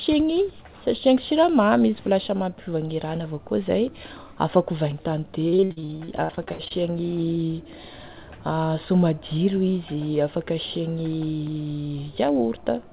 asiagny sy asiagny siramamy izy fa lasa mampiova gne rahany avao koa zay afaky ovaigny tantely afaky asiagny somadiro izy, afaky asiagny yaourt